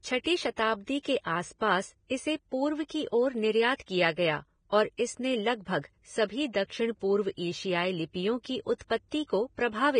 छठी शताब्दी के आस पास इसे पूर्व की ओर निर्यात किया गया और इसने लगभग सभी दक्षिण पूर्व एशियाई लिपियों की उत्पत्ति को प्रभावित